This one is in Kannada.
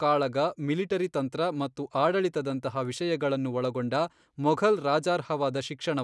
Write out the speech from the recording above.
ಕಾಳಗ, ಮಿಲಿಟರಿ ತಂತ್ರ ಮತ್ತು ಆಡಳಿತದಂತಹ ವಿಷಯಗಳನ್ನು ಒಳಗೊಂಡ ಮೊಘಲ್ ರಾಜಾರ್ಹವಾದ ಶಿಕ್ಷಣವನ್ನು